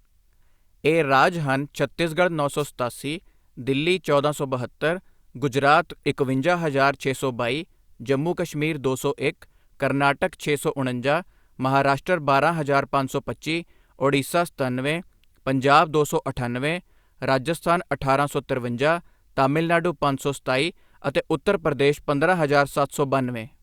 ਇਹ ਰਾਜ ਹਨ ਛੱਤੀਸਗੜ੍ਹ ਨੌਂ ਸੌ ਸਤਾਸੀ, ਦਿੱਲੀ ਚੌਦਾਂ ਸੌ ਬਹੱਤਰ, ਗੁਜਰਾਤ ਇਕਵੰਜਾ ਹਜ਼ਾਰ ਛੇ ਸੌ ਬਾਈ, ਜੰਮੂ ਕਸ਼ਮੀਰ ਦੋ ਸੌ ਇੱਕ, ਕਰਨਾਟਕ ਛੇ ਸੌ ਉਣੰਜਾ, ਮਹਾਰਾਸ਼ਟਰ ਬਾਰਾਂ ਹਜ਼ਾਰ ਪੰਜ ਸੌ ਪੱਚੀ, ਓਡੀਸ਼ਾ ਸਤਨਵੇਂ, ਪੰਜਾਬ ਦੋ ਸੌ ਅਠਣਵੇਂ, ਰਾਜਸਥਾਨ ਅਠਾਰਾਂ ਸੌ ਤਿਰਵੰਜਾ, ਤਾਮਿਲਨਾਡੂ ਪੰਜ ਸੌ ਸਤਾਈ ਅਤੇ ਉਤਰ ਪ੍ਰਦੇਸ਼ ਪੰਦਰਾਂ ਹਜ਼ਾਰ ਸੱਤ ਸੌ ਬਨਵੇਂ।